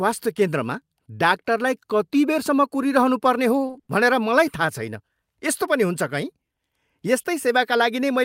स्वास्थ्य केन्द्रमा डाक्टरलाई कति बेरसम्म कुरिरहनु पर्ने हो भनेर मलाई थाहा छैन, यस्तो पनि हुन्छ कहीँ? यस्तै सेवाका लागि नै मैले